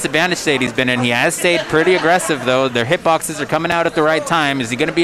disadvantage state he's been in, he has stayed pretty aggressive though. Their hitboxes are coming out at the right time. Is he going to be